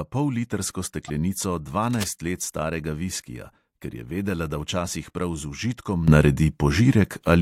pollitrsko steklenico dvanajst let starega viskija, ker je vedela, da včasih prav z užitkom naredi požirek